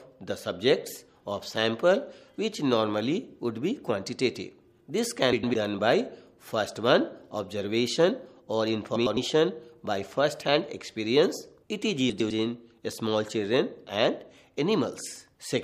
the subjects of sample which normally would be quantitative. This can be done by first one observation or information by first hand experience it is used in small children and animals.